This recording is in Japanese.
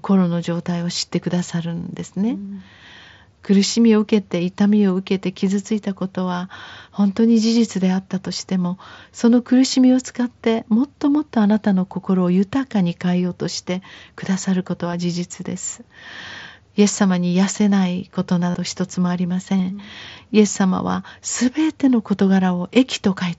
心の状態を知ってくださるんですね。うん、苦しみを受けて痛みを受けて傷ついたことは本当に事実であったとしてもその苦しみを使ってもっともっとあなたの心を豊かに変えようとしてくださることは事実です。イエス様に痩せないことなど一つもありません、うん、イエス様は全ての事柄を益と書い